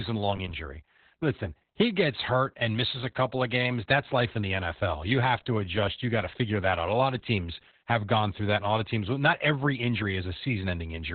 long injury. Listen, he gets hurt and misses a couple of games. That's life in the NFL. You have to adjust. You got to figure that out. A lot of teams have gone through that, and a lot of teams. Not every injury is a season ending injury,